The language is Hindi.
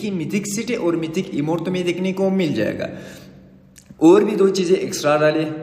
है मिथिक सिटी और मिथिक इमोट तुम्हें देखने को मिल जाएगा और भी दो चीज़ें एक्स्ट्रा डाले